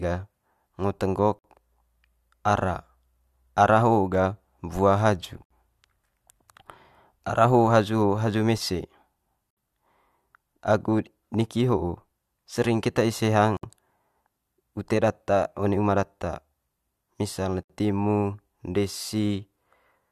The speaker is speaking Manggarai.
gah ngo tenggok ara. Ara ho ga wua haju, ara ho haju ho haju mese agu'd niki ho sering keta ise hang ute data one uma data. Misal ne timung, ndesi